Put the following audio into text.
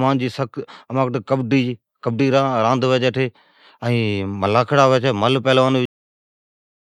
اماٹھ کبڈی، ملھ ھوی